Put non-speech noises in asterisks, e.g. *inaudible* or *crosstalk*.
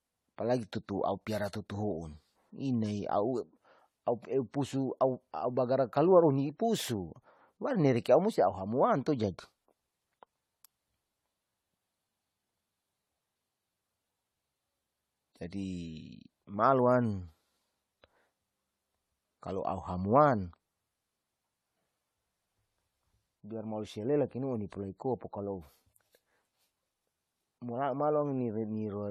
Apalagi tutu a'u piara tutu hu'un inay *hesitation* a'u pusu eu a'u bagara kaluar oh nipusu, barnirekiau a'u musti auhamwan to jadi, jadi *hesitation* malowan kalo u'u hamwan *hesitation* biar mo sialela kinu ni pulau koa pokalo *hesitation* ni